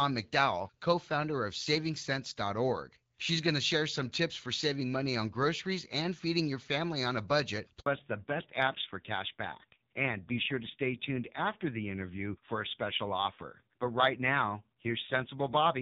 McDowell, co founder of SavingSense.org. She's going to share some tips for saving money on groceries and feeding your family on a budget, plus the best apps for cash back. And be sure to stay tuned after the interview for a special offer. But right now, here's Centsable Bobby.